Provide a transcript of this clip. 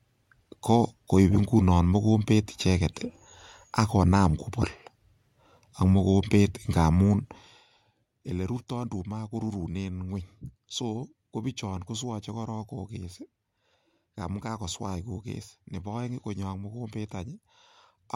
ko koip inguno mogombet icheget ii ak konam kobol ak mogombet ingamun olerurto induma korurunen ngwony. Soo, kobichon koswache korok koges ii ngamun kagoswach koges. Neboaeng konyo ak mogombet any